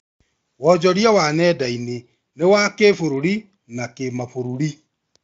Wonjoria wa nenda-inĩ ni wa kĩbũrũri na kimabũrũri